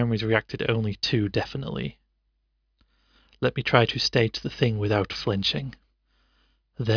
memories reacted only too definitely. Let me try to state the thing without flinching. There